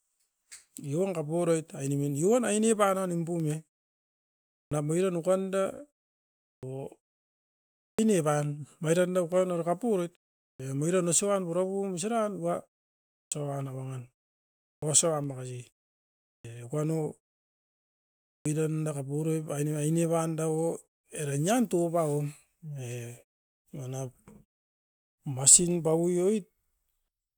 i'on kapuroit ainemin ion aine panon nimpu ne, manap oiran kuan da o aine pan. Mairan da ukuauna makapu oit e noiran osa uan purapu uasa nan ua, osaua nauo ngan, o asouam makasi. kuano, buitan da kopuroit aine-ainevan da'uo, era nian tupau on. E manat, basin paui o'it.